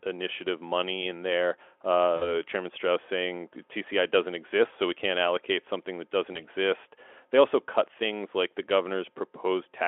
initiative money in there. Uh, Chairman Straus saying TCI doesn't exist, so we can't allocate something that doesn't exist. They also cut things like the governor's proposed